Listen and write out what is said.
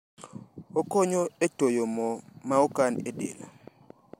Okonyo etoyo mo maokan edel.